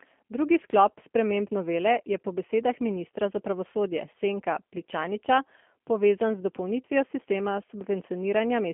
Drugi sklop sprememb novele je po besedah ministra za pravosodje Senka Pličaniča povezan z dopolnitvijo sistema subvencioniranja